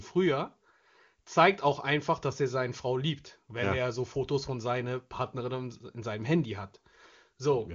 früher, zeigt auch einfach, dass er seine Frau liebt, wenn ja. er so Fotos von seiner Partnerin in seinem Handy hat. So. Ja,